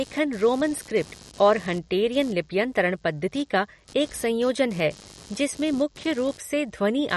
लेखन Roman script और Hunterian लिप्यंतरण पद्धति का एक संयोजन है जिसमें मुख्य रूप से ध्वनि